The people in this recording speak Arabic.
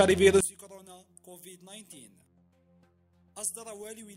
فيروس كورونا كوفيد 19 أصدر والي